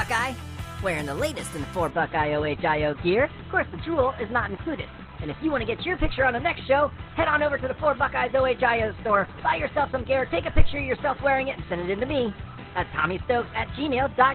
Buckeye wearing the latest in the 4-buck IOHIO gear. Of course, the drool is not included. And if you want to get your picture on the next show, head on over to the 4 Buckeyes OHIO store, buy yourself some gear, take a picture of yourself wearing it, and send it in to me at tommystokes at gmail.com,